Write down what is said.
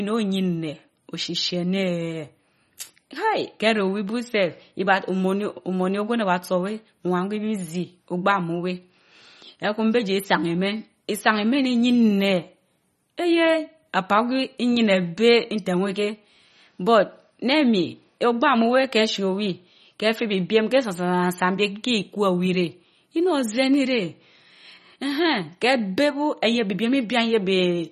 neh oyineh, oshishi eneh. kati! Keh robi bu sef, iba, omóni omorni igwen iba tso weh owan ọwi bi zi ogha mu weh. Ehun beh jie isaan imen, isaan imen iyineh eyeeh! apaa gwi iyineh beh nten weh heh but nehmi, ogbamu weh heh shie owi, heh feh bibiem heh san san san neh kii ikwe owi reh, inor ezieni reh. eeehen. heh béy bu eyieb ibiem iben, ayeb